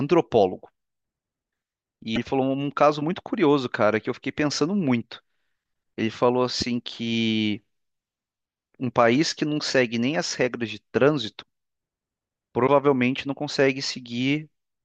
antropólogo. E ele falou um um caso muito curioso, cara, que eu fiquei pensando muito. Ele falou assim que um país que não segue nem as regras de trânsito provavelmente não consegue seguir